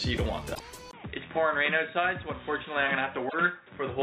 so you don't want It's pouring rain outside, so unfortunately I'm gonna have to cover for the